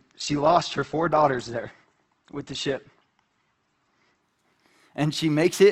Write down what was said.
she lost her four daughters there with the ship. And she makes it